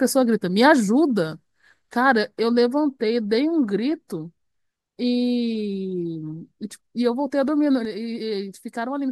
pessoa grita, me ajuda. Cara, eu levantei, dei um grito. E, e, tipo, e eu voltei a dormir. no- E, e ficaram ali me